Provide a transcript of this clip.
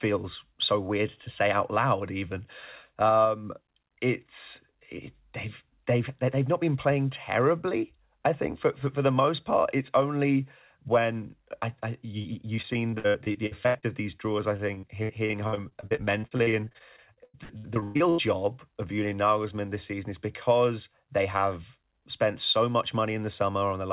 feels so weird to say out loud, even um, it's it, they've they've they've not been playing terribly. I think for for, for the most part, it's only when I, I, you, have seen the, the, the effect of these draws. I think hit, hitting home a bit mentally and. The, the real job of Julian Nagelsmann this season is because they have spent so much money in the summer on the